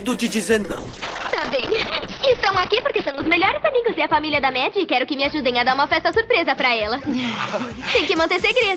de dizer não. Tá bem. Estão aqui porque são os melhores amigos e a família da Mad e quero que me ajudem a dar uma festa surpresa pra ela. Tem que manter segredo.